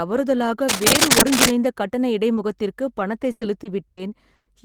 தவறுதலாக வேறு ஒருங்கிணைந்த கட்டண இடைமுகத்திற்க்கு பணத்தை செலுத்திவிட்டேன்.